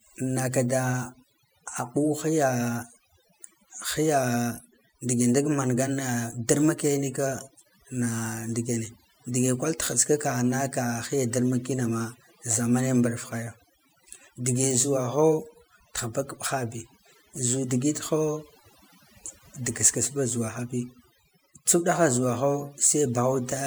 annakada mɓi higa higa nd egen damangane dirmuke nika na ndillene ya kwaltsika ka naka hiya ndirmuk kinama zama nin mbufeya dige zuwaho tahba ka mbaha bi zu digidho dig kiss kiss ba zuwaha bi tsu udaha zuwaho tsiuda zuwaho jebawola